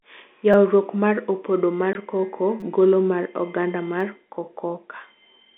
Yawruok mar opodo mar cocoa Golo mar oganda mar cococa.